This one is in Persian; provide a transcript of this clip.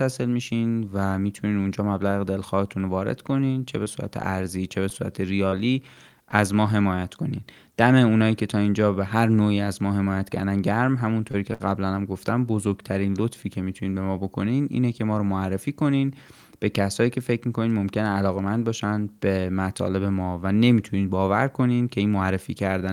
متصل میشین و میتونین اونجا مبلغ دلخواهتون رو وارد کنین چه به صورت ارزی چه به صورت ریالی از ما حمایت کنین دم اونایی که تا اینجا به هر نوعی از ما حمایت کردن گرم همونطوری که قبلا هم گفتم بزرگترین لطفی که میتونین به ما بکنین اینه که ما رو معرفی کنین به کسایی که فکر میکنین ممکنه علاقمند باشن به مطالب ما و نمیتونید باور کنین که این معرفی کردنه